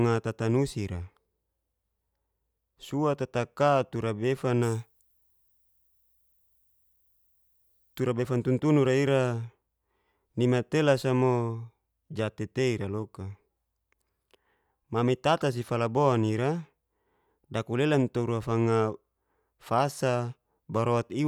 fanga tata nusi'ra, suat'ta taka tura befana tura befan tuntunura ira nimatelas'a mo jat'teteira lok. Mami tta si falabon ira dakulelan tura fanga farot iwa